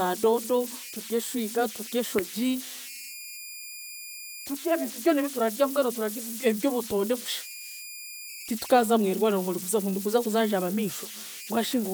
doodo, turye eshwiga, turye eshogi, turye ebintu byona ebiturarya mbwenu turarya ebyobutonde kusha, titukaaza mwirwariro ngu orikuza ndikuza kujanjaba amiisho ngu hashi ngu